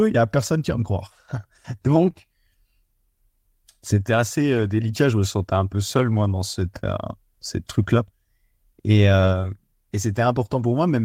il n'y a personne qui va me croire. Donc, c'était assez euh, délicat. Je me sentais un peu seul, moi, dans cette, euh, truc-là. Euh, et, c'était important pour moi, mais,